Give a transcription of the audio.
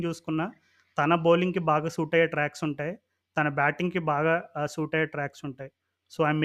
చూసుకున్న తన బౌలింగ్కి బాగా సూట్ అయ్యే ట్రాక్స్ ఉంటాయి తన బ్యాటింగ్కి బాగా సూట్ uh, అయ్యే ట్రాక్స్ ఉంటాయి సో ఐఎమ్